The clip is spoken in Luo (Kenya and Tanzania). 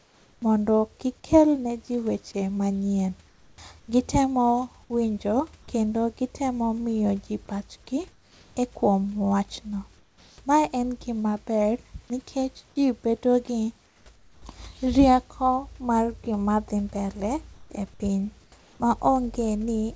mondo gikelne jii weche manyien. Gitemo winjo kendo gitemo miyo jii pachgi e kuom wachno. Mae en gimaber nikech jii bedogi rieko mar gima dhi mbele e piny, maonge ni